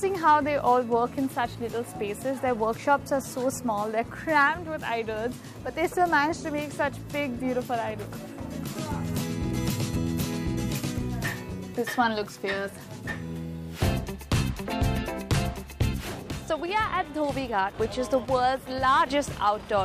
how they all work in such little spaces. Their workshops are so small, they're crammed with idols, but they still manage to make such big, beautiful idols. This one looks fierce. So we are at Dhobi Ghat, which is the world's largest outdoor